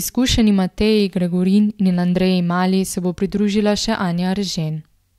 Izkušenima Teji Gregorin in Andreji Mali se bo pridružila še Anja Eržen.